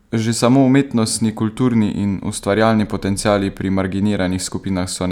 Že samo umetnostni, kulturni in ustvarjalni potenciali pri marginiranih skupinah so